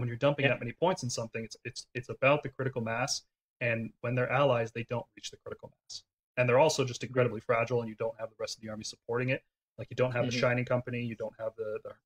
when you're dumping yeah. that many points in something, it's it's it's about the critical mass. And when they're allies, they don't reach the critical mass, and they're also just incredibly fragile. And you don't have the rest of the army supporting it. Like you don't have mm-hmm. the shining company, you don't have the, the